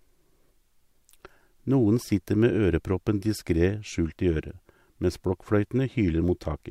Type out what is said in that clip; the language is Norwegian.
Noen sitter med øreproppen diskret skjult i øret, mens blokkfløytene hyler mot taket.